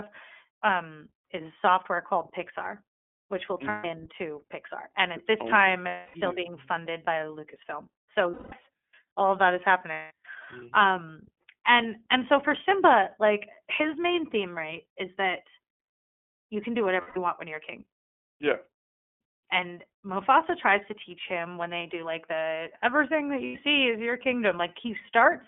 um, is software called Pixar, which will turn mm-hmm. into Pixar. And at it's this time still being funded by Lucasfilm. So yes, all of that is happening. Mm-hmm. Um, and and so for Simba, like his main theme, right, is that you can do whatever want when you're king. Yeah. And Mufasa tries to teach him when they do like the everything that you see is your kingdom. Like he starts